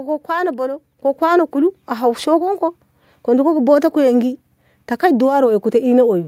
mokko kwano bolo ko kwano kunu a hawok shokoko ko duko ko boita kuyangi ta duwaro woi kute iko oyu